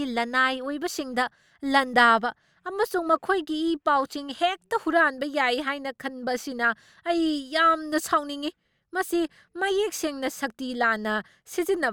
ꯂꯅꯥꯏ ꯑꯣꯏꯕꯁꯤꯡꯗ ꯂꯥꯟꯗꯥꯕ ꯑꯃꯁꯨꯡ ꯃꯈꯣꯏꯒꯤ ꯏ ꯄꯥꯎꯁꯤꯡ ꯍꯦꯛꯇ ꯍꯨꯔꯥꯟꯕ ꯌꯥꯏ ꯍꯥꯏꯅ ꯈꯟꯕ ꯑꯁꯤꯅ ꯑꯩ ꯌꯥꯝꯅ ꯁꯥꯎꯅꯤꯡꯢ ꯫ ꯃꯁꯤ ꯃꯌꯦꯛ ꯁꯦꯡꯅ ꯁꯛꯇꯤ ꯂꯥꯟꯅ ꯁꯤꯖꯤꯟꯅꯕꯅꯤ꯫